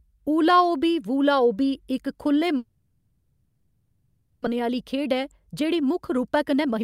ऊलाओबी, वू लाओबी, इक खु'ल्ले जाने आह्‌ली खेढ ऐ जेह्‌‌ड़ी मुक्ख रूपै कन्नै